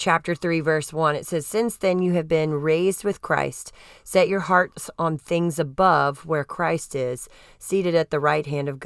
chapter 3 verse 1. It says, "Since then you have been raised with Christ. Set your hearts on things above where Christ is, seated at the right hand of